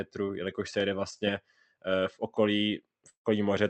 větru, jelikož se jede vlastně eh, v okolí, okolí moře,